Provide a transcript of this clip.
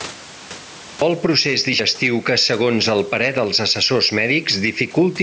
procés digestiu que, segons el parer dels assessors mèdics, dificulte